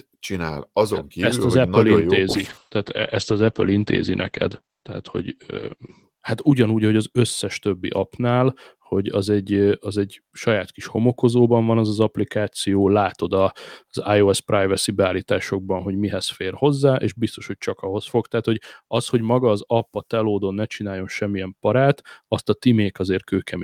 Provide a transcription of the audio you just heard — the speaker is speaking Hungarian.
csinál azon hát kívül, ezt az hogy Apple nagyon intézi. jó... Pof... Tehát e-, ezt az Apple intézi neked. Tehát, hogy hát ugyanúgy, hogy az összes többi appnál, hogy az egy, az egy saját kis homokozóban van az az applikáció, látod a, az iOS privacy beállításokban, hogy mihez fér hozzá, és biztos, hogy csak ahhoz fog. Tehát, hogy az, hogy maga az app a telódon ne csináljon semmilyen parát, azt a timék azért kőkeményen